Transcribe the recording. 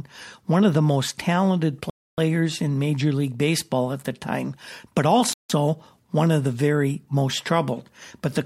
one of the most talented players in Major League Baseball at the time, but also one of the very most troubled. But the